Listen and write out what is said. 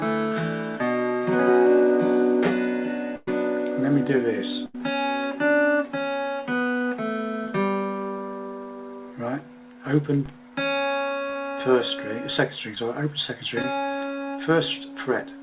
Let me do this. Right, open first string, second string, so open second string, first fret,